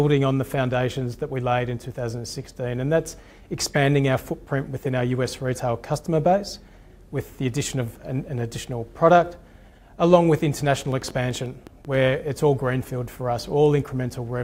building on the foundations that we laid in 2016. And that's expanding our footprint within our US retail customer base with the addition of an, an additional product, along with international expansion, where it's all greenfield for us, all incremental